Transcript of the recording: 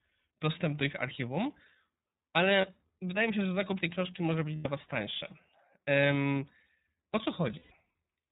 dostęp do ich archiwum, ale wydaje mi się, że zakup tej książki może być Was tańszy. o co chodzi?